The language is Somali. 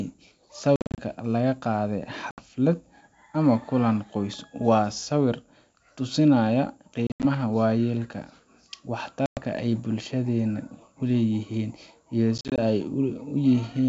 siwirka laga qadii xalfald ama kulan qos wa siwir tusinayo ximaha wayalka wax tarka bulshadayna, ku layihin ay sida ay ulayihin